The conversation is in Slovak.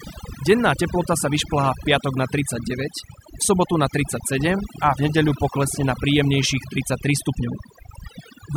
Denná teplota sa vyšplhá v piatok na 39, v sobotu na 37 a v nedeľu poklesne na príjemnejších 33 stupňov. V